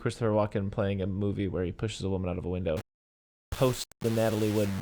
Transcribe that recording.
Christopher Walken playing a movie where he pushes a woman out of a window post the Natalie Wood